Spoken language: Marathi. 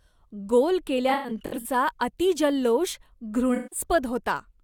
गोल केल्यानंतरचा अतिजल्लोष घृणास्पद होता.